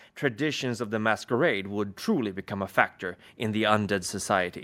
traditions of the masquerade would truly become a factor in the undead society.